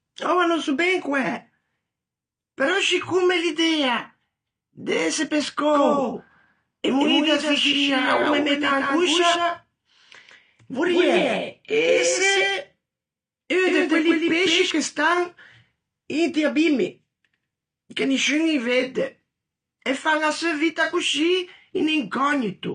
oua no sò ben quæ, però, scicomme l'idea de ëse pescou e moî de asfiscia o me mette angoscia, vorriæ ëse un de quelli pesci che stan inti abimmi, che nisciun î vedde, e fan a seu vitta coscì, in incògnito.